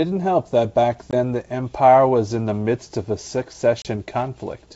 didn't help that back then the empire was in the midst of a succession conflict.